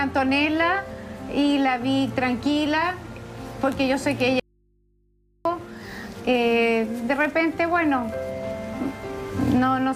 Antonella y la vi tranquila porque yo sé que ella Eh, de repente, bueno, no, no